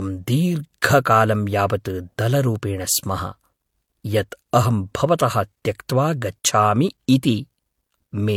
दीर्घकालं यावत् दलरूपेण स्मः यत् अहं भवतः त्यक्त्वा गच्छामि इति मे